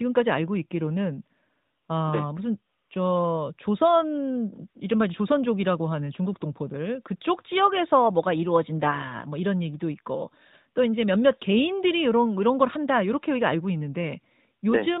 지금까지 알고 있기로는 아 네. 무슨 저 조선 이른바 조선족이라고 하는 중국 동포들 그쪽 지역에서 뭐가 이루어진다 뭐 이런 얘기도 있고 또 이제 몇몇 개인들이 이런 이런 걸 한다 이렇게 우리가 알고 있는데 네. 요즘